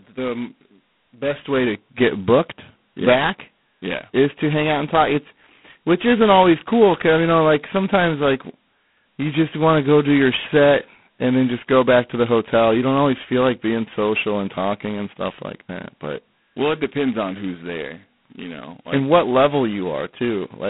the best way to get booked yeah. back. Yeah, is to hang out and talk. It's which isn't always cool. Cause, you know, like sometimes like you just want to go do your set and then just go back to the hotel. You don't always feel like being social and talking and stuff like that, but well, it depends on who's there, you know, like, and what level you are too, like